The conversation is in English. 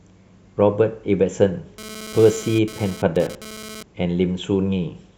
Robert Ibbetson Percy Pennefather and Lim Soo Ngee